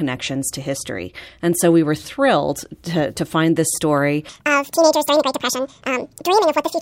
connections to history. And so we were thrilled to, to find this story of teenagers during the Great Depression. Um, dreaming of what the future